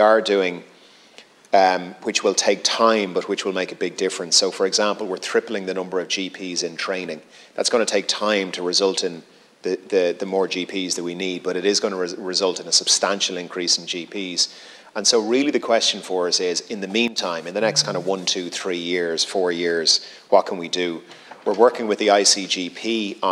are doing, um, which will take time, but which will make a big difference. So, for example, we're tripling the number of GPs in training. That's going to take time to result in the, the, the more GPs that we need, but it is going to result in a substantial increase in GPs. And so, really, the question for us is in the meantime, in the next kind of one, two, three years, four years, what can we do? We're working with the ICGP